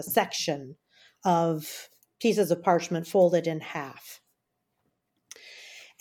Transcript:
a section of pieces of parchment folded in half.